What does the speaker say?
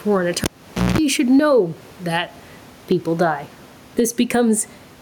for an eternity. We should know that people die. This becomes